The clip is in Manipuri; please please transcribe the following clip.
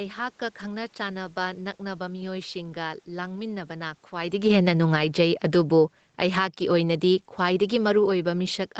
ꯑꯩꯍꯥꯛꯀ ꯈꯪꯅ ꯆꯥꯟꯅꯕ ꯅꯛꯅꯕ ꯃꯤꯑꯣꯏꯁꯤꯡꯒ ꯂꯥꯡꯃꯤꯟꯅꯕꯅ ꯈ꯭ꯋꯥꯏꯗꯒꯤ ꯍꯦꯟꯅ ꯅꯨꯡꯉꯥꯏꯖꯩ ꯑꯗꯨꯕꯨ ꯑꯩꯍꯥꯛꯀꯤ ꯑꯣꯏꯅꯗꯤ ꯈ꯭ꯋꯥꯏꯗꯒꯤ ꯃꯔꯨꯑꯣꯏꯕ ꯃꯤꯁꯛ ꯑꯗꯨꯅ